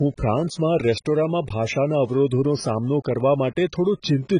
હું ફ્રાન્સમાં રેસ્ટોરાંમાં ભાષાના અવરોધોનો સામનો કરવા માટે થોડો ચિંતિત